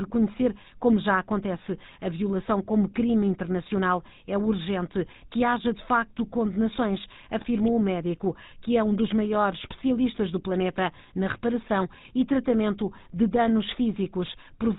reconhecer, como já acontece, a violação como crime internacional. É urgente que haja de facto condenações, afirmou o médico, que é um dos maiores especialistas do planeta na reparação e tratamento de danos físicos